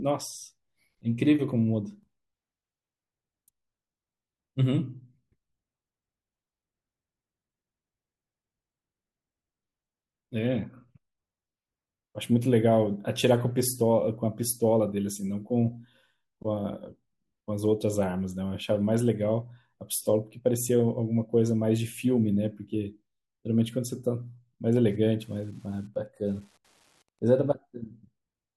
nossa, é incrível como muda. Uhum. É, acho muito legal atirar com a pistola, com a pistola dele, assim, não com, com a- umas outras armas, né? Eu achava mais legal a pistola porque parecia alguma coisa mais de filme, né? Porque geralmente quando você tá mais elegante, mais, mais bacana. Mas era ba-